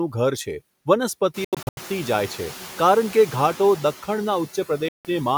ઘર છે, વનસ્પતિઓ ઘટતી જાય છે કારણ કે ઘાટો દખ્ખણના ઉચ્ચપ્રદેશને